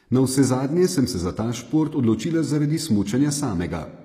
Navsezadnje sem se za ta šport odločila zaradi smučanja samega.